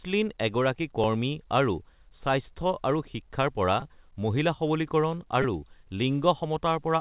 Koechlin এগৰাকী কৰ্মী আৰু স্বাস্থ্য আৰু শিক্ষাৰ পৰা মহিলা সৱলীকৰণ আৰু লিংগ সমতাৰ পৰা